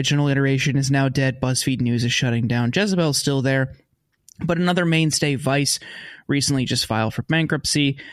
original iteration, is now dead. BuzzFeed News is shutting down. Jezebel's still there. But another mainstay, Vice, recently just filed for bankruptcy.